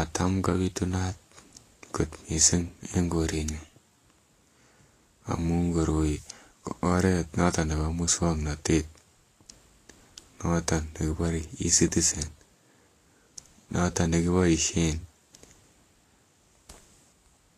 komatam kobitunat kot mising eng korenyun amun koroi ko oret noton nebo muswoknot, noton nebo E-citizen noton nekiboisyen